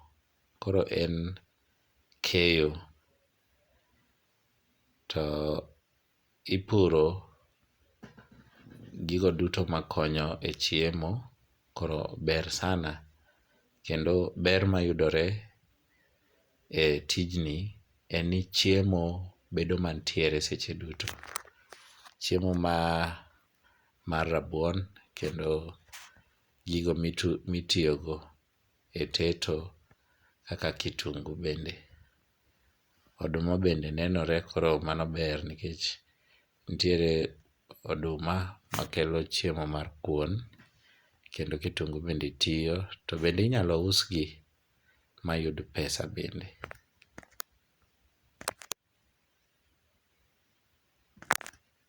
koro en keyo, to ipuro gigo duto makonyo e chiemo, koro ber sana ,kendo ber mayudore e tijni en ni chiemo bedo mantiere seche duto. Chiemo mar rabuon kendo gigo mitiyo go e teto kaka kitungu bende, oduma bende nenore koro mano ber nikech nitiere oduma makelo chiemo mar kuon, kendo kitungu bende tiyo to bende inyalo usgi mayud pesa bende